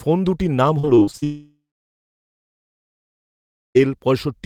phone দুটির নাম হল এল পঁয়ষট্টি